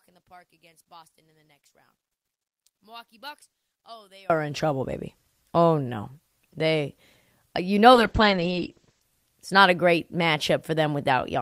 in the park against Boston in the next round. Milwaukee Bucks, oh, they are in trouble, baby. Oh no. They you know they're playing the Heat. It's not a great matchup for them without